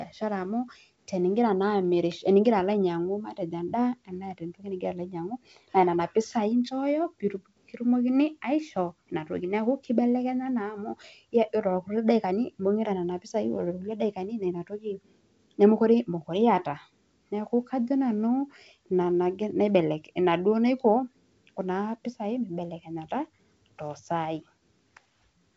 enaa